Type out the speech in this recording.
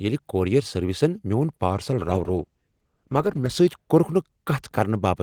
ییٚلہ کورئیر سٔروسن میون پارسل راوروو مگر مےٚ سۭتۍ كورُكھ نہٕ كتھ كرنہٕ باپت